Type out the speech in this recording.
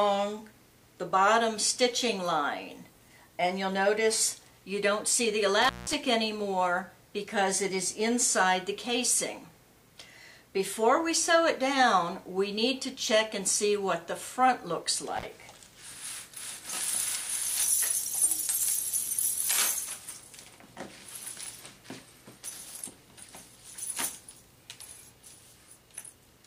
along the bottom stitching line and you'll notice you don't see the elastic anymore because it is inside the casing. Before we sew it down, we need to check and see what the front looks like.